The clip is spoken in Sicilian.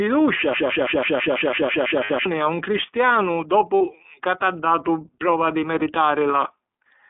fiducia duni a un cristianu dopu ca t'ha datu prova di meritàrila: